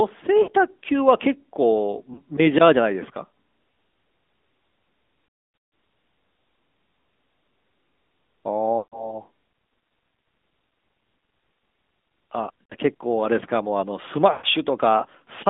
性卓球は結構メジャーじゃないですか。ああ。あ、あ結構あれですか、もうあの、スマシュとか、サ